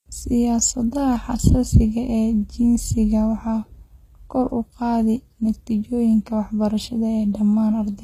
Siyaasadaha xasaasiga ah ee jinsiga waxay kor u qaadaan natiijooyinka waxbarasho ee dhammaan